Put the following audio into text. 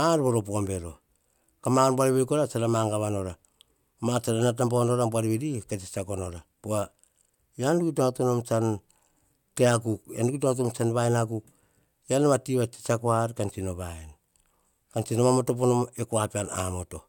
mar voro po bero. Ka mar buar veri kora tsara mangava nora mar tsara nata nora buar veri ka tse tsiako nora. Pova yian to kita nata nom tsan te akuk. Kita nata nom tsan vaen akuk. Yian a ti va tsiako ar, tsino aven. Ka tsino mamatopo nom e kua pean a moto.